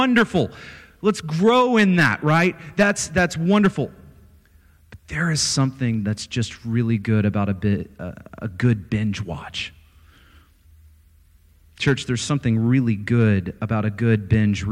wonderful. Let's grow in that, right? That's, that's wonderful there is something that's just really good about a, bit, a good binge watch. Church, there's something really good about a good binge